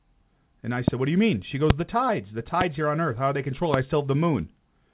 And I said, "What do you mean?" She goes, "The tides. The tides here on Earth. How are they controlled?" I said, "The moon."